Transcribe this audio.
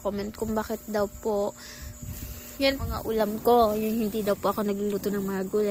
comment kung bakit daw po yan mga ulam ko. Yung hindi daw po ako nagluluto ng mga gulay,